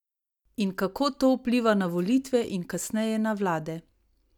In kako to vpliva na volitve in kasneje na vlade?